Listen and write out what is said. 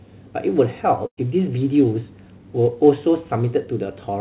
but it would help if these videos were also submitted to the